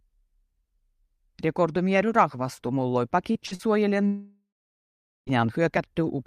Rekordumieru rahvastu mulloi pakitsi suojelendua Venäjän hyökätty